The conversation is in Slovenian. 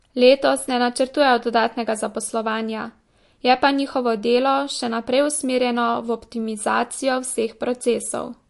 Letos ne načrtujejo dodatnega zaposlovanja, je pa njihovo delo še naprej usmerjeno v optimizacijo vseh procesov.